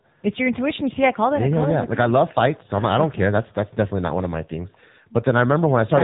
it's your intuition. You see, I call it. Yeah, I yeah, yeah. It. Like I love fights, so I'm like, I don't care. That's that's definitely not one of my things. But then I remember when I started